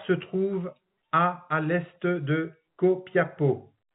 se trouve à à l'est de Copiapó.